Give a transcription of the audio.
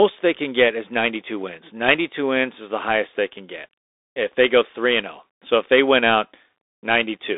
they can get is 92 wins. 92 wins is the highest they can get if they go 3 and 0. So if they win out, 92.